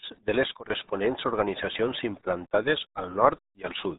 de les corresponents Organitzacions implantades al nord i al sud.